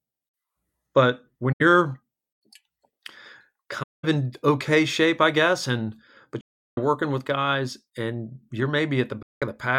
but when you're kind of in okay shape i guess and but working with guys and you're maybe at the back of the pack